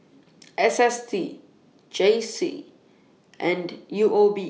S S T J C and U O B